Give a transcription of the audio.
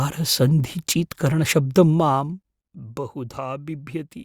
द्वारसन्धिचीत्करणशब्दं मां बहुधा बिभ्यति।